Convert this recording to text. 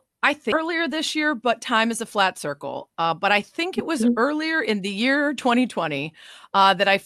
I think earlier this year, but time is a flat circle. Uh, but I think it was mm-hmm. earlier in the year 2020 uh, that I